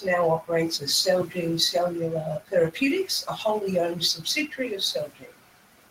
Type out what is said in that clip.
now operates as Celgene Cellular Therapeutics, a wholly owned subsidiary of Celgene.